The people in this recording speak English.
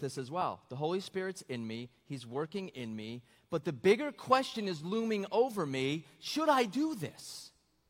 this as well. The Holy Spirit's in me, He's working in me, but the bigger question is looming over me should I do this?